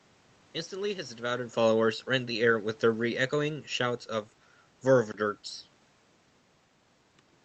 Instantly his devoted followers rent the air with their re-echoing shouts of "Vorwdrts!".